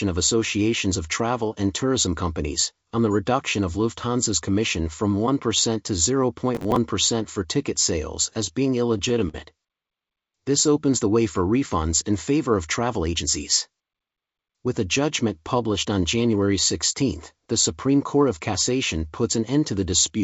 of Associations of Travel and Tourism Companies, on the reduction of Lufthansa's commission from 1% to 0.1% for ticket sales as being illegitimate. This opens the way for refunds in favor of travel agencies. With a judgment published on January 16, the Supreme Court of Cassation puts an end to the dispute